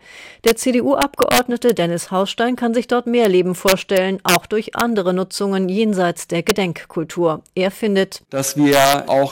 Der CDU-Abgeordnete Dennis Hausstein kann sich dort mehr Leben vorstellen, auch durch andere Nutzungen jenseits der Gedenkkultur. Er findet, dass wir auch